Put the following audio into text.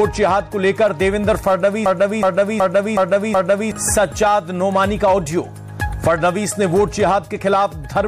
vote जिहाद को लेकर देवेंद्र फडणवीस सज्जाद नोमानी का ऑडियो फडणवीस ने वोट जिहाद के खिलाफ धर्म